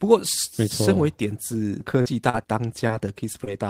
不过，身为点子科技大当家的 Kissplay 大